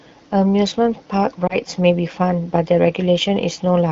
amusement park rides may be fun but their regulation is no laughing